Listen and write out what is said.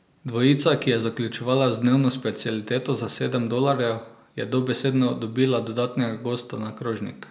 Dvojica, ki je zaključevala z dnevno specialiteto za sedem dolarjev, je dobesedno dobila dodatnega gosta na krožnik.